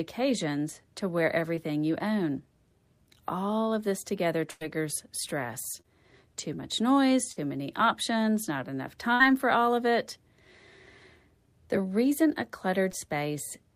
occasions to wear everything you own. All of this together triggers stress. Too much noise, too many options, not enough time for all of it. The reason a cluttered space